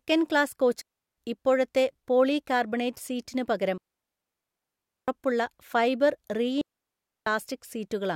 Second class കോച്ചുകളില്‍ ഇപ്പോഴത്തെ polycarbonate സീറ്റിന് പകരം ഉറപ്പുള്ള ഫൈബര്‍ റീഇന്‍ഫോഴ്സ്ഡ് പ്ലാസ്റ്റിക് സീറ്റുകളാണ്.